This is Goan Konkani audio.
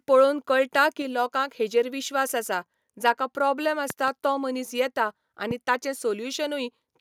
पळोवन कळटा की लोकांक हेजेर विश्वास आसा जाका प्रोब्लम आसता तो मनीस येता आनी ताचें सोल्युशनूय